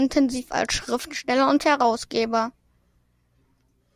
intensiv als Schriftsteller und Herausgeber.